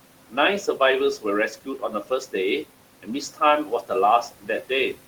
nine survivors were rescued on the first day and Miss Tan was the last that day